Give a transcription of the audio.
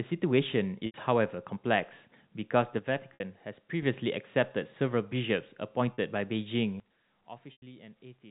situation is however complex because the Vatican has previously accepted several bishops appointed by Beijing officially an atheist